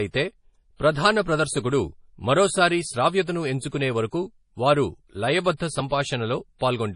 ప్రధాన ప్రదర్శకుడు మరోసారి శ్రావ్యతను ఎంచుకునే వరకు వారు లయబద్ధ సంభాషణలో పాల్గొంటారు.